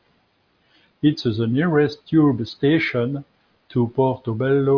It is the nearest tube station to Portobello